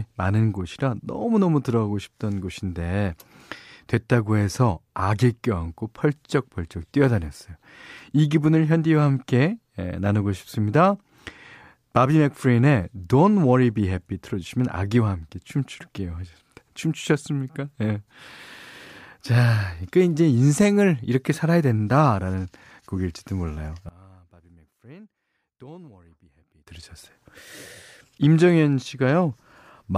많은 곳이라 너무너무 들어가고 싶던 곳인데 됐다고 해서 악에 껴안고 펄쩍펄쩍 뛰어다녔어요. 이 기분을 현디와 함께 예, 나누고 싶습니다. 바비 맥프린의 Don't Worry Be Happy 틀어주시면 아기와 함께 춤출게요 하셨습니다. 춤추셨습니까? 예. 네. 자, 그 이제 인생을 이렇게 살아야 된다라는 곡일지도 몰라요. 아, 바비 맥프린 Don't Worry Be Happy 들으셨어요. 임정현 씨가요.